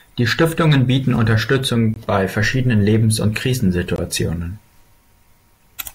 Die Stiftungen bieten Unterstützung in verschiedenen Lebens- und Krisensituationen.